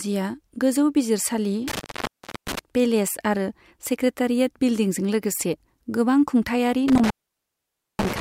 गोजौ बिजिरसालि, पेलेस आरो सेक्रेटारियेट बिलडिंजों लोगोसे गोबां खुंथाइआरि